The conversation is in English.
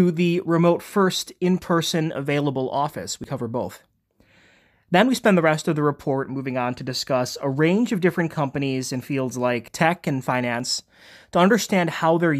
the remote first in person available office. We cover both. Then we spend the rest of the report moving on to discuss a range of different companies in fields like tech and finance to understand how they're